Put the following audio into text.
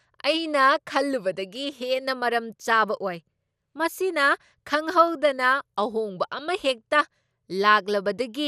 ꯑꯩꯅ ꯈꯜꯂꯨꯕꯗꯒꯤ ꯍꯦꯟꯅ ꯃꯔꯝ ꯆꯥꯕ ꯑꯣꯏ꯫ ꯃꯁꯤꯅ ꯈꯪꯍꯧꯗꯅ ꯑꯍꯣꯡꯕ ꯑꯃꯍꯦꯛꯇ ꯂꯥꯛꯂꯕꯗꯒꯤ